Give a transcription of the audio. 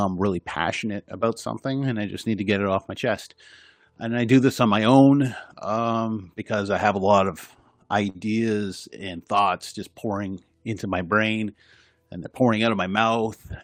really passionate about something and I just need to get it off my chest. And I do this on my own um, because I have a lot of ideas and thoughts just pouring into my brain and they're pouring out of my mouth